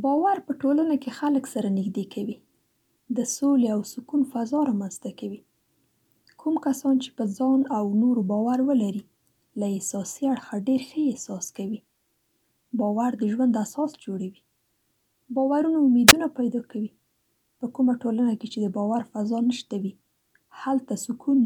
باور په ټولنه کې خلک سره نږدې کوي، د سولې او سکون فضا را منځته کوي. کوم کسان چې په ځان او نورو باور ولري له احساسي اړخه ډېر ښه احساس کوي. باور د ژوند اساس جوړوي. باورونه امیدونه پیدا کوي. په کومه ټولنه کې چې د باور فضا نه شته وي هلته سکون